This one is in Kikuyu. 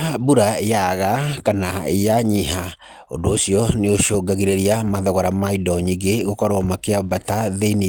mbura yaga kana yanyiha, ũndũ ũcio nĩ ũcũngagĩrĩria mathogora ma indo nyingĩ gũkorwo makiambata thĩiniĩ